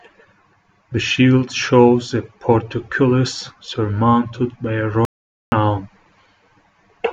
The shield shows a portcullis surmounted by a royal crown.